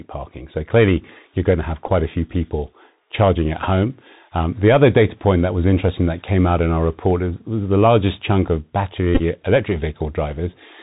parking. So clearly, you're going to have quite a few people charging at home. Um, the other data point that was interesting that came out in our report is, was the largest chunk of battery electric vehicle drivers